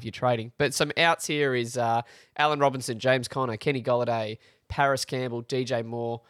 your trading. But some outs here is uh, Allen Robinson, James Conner, Kenny Golladay, Parris Campbell, DJ Moore,